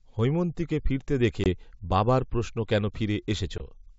হৈমন্তীকে ফিরতে দেখে বাবার প্রশ্ন কেন ফিরে এসেছ